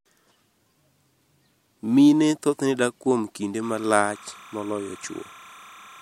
mine thothne dak kuom kinde malach moloyo chwo.